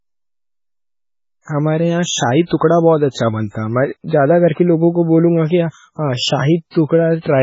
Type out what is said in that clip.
ہمارے ہاں شاہی ٹکڑا بہت اچھا بنتا۔ میں زیادہ کر کے لوگوں کو بولوں گا کہ شاہی ٹکڑا ٹرائے